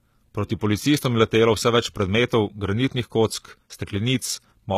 Proti policistom je letelo vse več predmetov, granitnih kock, steklenic,